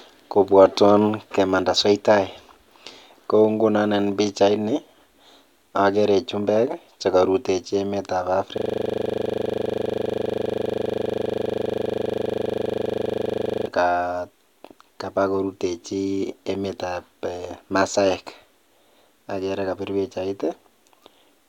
kobwotwon kemanda sweitai, Kou ngunon en pichainii okeree chumbek chekorutejii emet ab Africa kabakoruteji emetab masaek, akeree kobir pichait i